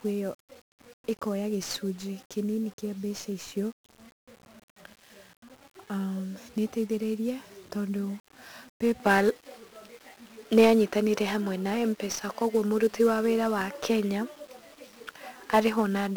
ĩyo ĩkoya gĩcunjĩ kĩnini kĩa mbeca icio. Nĩĩteithĩrĩirie tondũ paypal nĩyanyitanire hamwe na M-pesa koguo mũruti wĩra wa Kenya arĩhwo na